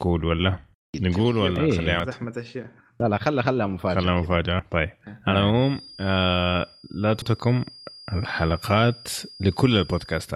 ولا إيه، نقول ولا نخليها زحمه اشياء لا لا خلها خلها مفاجاه خلها مفاجاه طيب على العموم لا تفوتكم الحلقات لكل البودكاستات